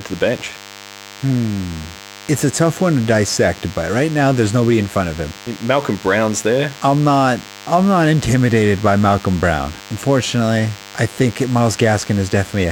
to the bench. Hmm. It's a tough one to dissect, but right now there's nobody in front of him. Malcolm Brown's there. I'm not I'm not intimidated by Malcolm Brown. Unfortunately, I think Myles Gaskin is definitely